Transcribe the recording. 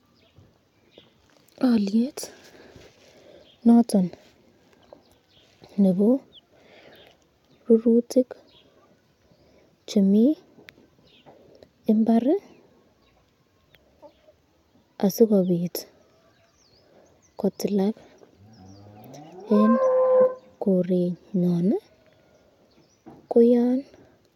Alyet noton nebo rurutik chemi imbar asikobit kotilak eng korenyon ko yan